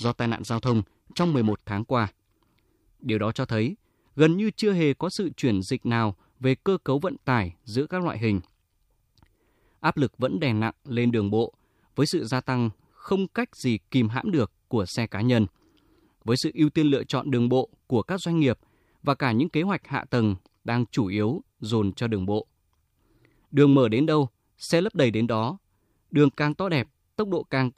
do tai nạn giao thông trong 11 tháng qua. Điều đó cho thấy gần như chưa hề có sự chuyển dịch nào về cơ cấu vận tải giữa các loại hình. Áp lực vẫn đè nặng lên đường bộ với sự gia tăng không cách gì kìm hãm được của xe cá nhân. Với sự ưu tiên lựa chọn đường bộ của các doanh nghiệp và cả những kế hoạch hạ tầng đang chủ yếu dồn cho đường bộ. Đường mở đến đâu, xe lấp đầy đến đó. Đường càng to đẹp, tốc độ càng